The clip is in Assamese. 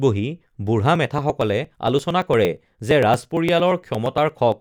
বহি বুঢ়া মেথাসকলে আলোচনা কৰে যে ৰাজ পৰিয়ালৰ ক্ষমতাৰ খক